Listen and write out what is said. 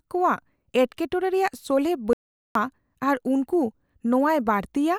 ᱠᱚᱣᱟᱜ ᱮᱴᱠᱮᱴᱚᱬᱮ ᱨᱮᱭᱟᱜ ᱥᱚᱞᱦᱮ ᱵᱟᱹᱧ ᱧᱟᱢᱟ ᱟᱨ ᱩᱱᱠᱩ ᱱᱚᱣᱟᱭ ᱵᱟᱹᱲᱛᱤᱭᱟ?